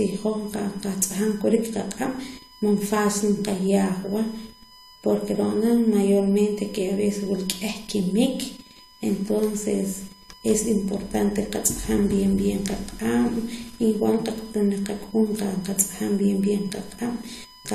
hoj nqatz'ajam kurik qaq'ab' man facil ta nqayaajwa porke ro'na mayormente ke wula k'ieh kimik entonces es importante nqatz'ajam bien bien qaq'ab' igual nqak'utum reh qak'uuun nqatz'ajam bien bien qaq'ab'